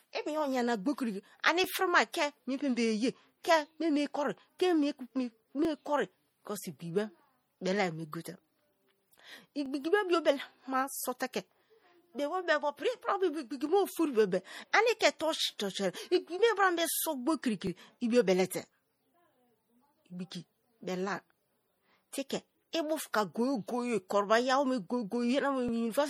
i piki oyana gbokiri a ni frima ke mie pembeye ye ke mene kori ke mie kori because igbigi me belai me gote. Igbigi be biobela ma so te ke bebo-bebo, para me bo igbime ofori bebe ani toruserie, igbigi me brame so gbokiri i biobele te igbigi belai te ke ibufuka goye goye kuriba, iyawonu goye goye iyawome i university